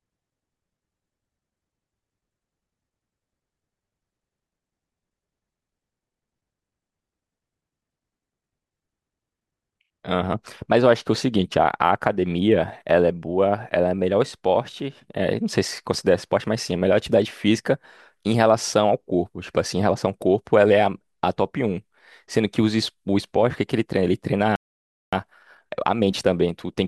Aham. Mas eu acho que é o seguinte, a, a academia, ela é boa, ela é melhor esporte, é, não sei se considera esporte, mas sim, a melhor atividade física em relação ao corpo. Tipo assim, em relação ao corpo, ela é a, a top um. Sendo que os es- o esporte, o que que ele treina? Ele treina a mente também, tu tem